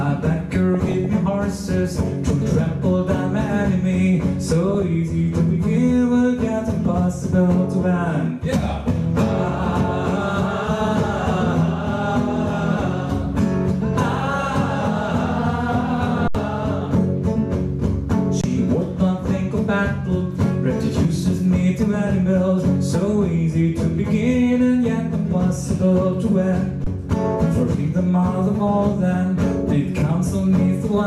I back her, give me horses to trample down my enemy. So easy to begin, but yet impossible to end. Yeah. She would not think of battle built So easy to begin and yet impossible to end For him the mother more than Did counsel me the